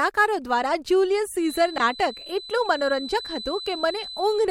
કલાકારો દ્વારા Julius Caesar નાટક એટલું મનોરંજક હતું કે મને ઊંઘ ન